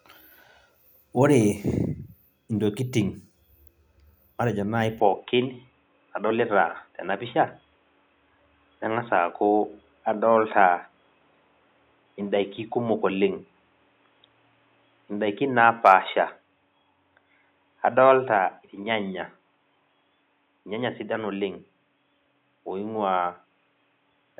Ore intokiting matejo nai pookin nadolita tenapisha, nang'asa aku adolta idaiki kumok oleng. Idaikin napaasha. Adolta irnyanya, irnyanya sidan oleng, oing'ua